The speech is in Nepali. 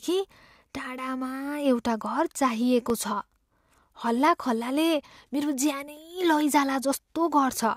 टाढामा एउटा घर चाहिएको छ, हल्लाखल्लाले मेरो ज्यानै लैजाला जस्तो गर्छ।"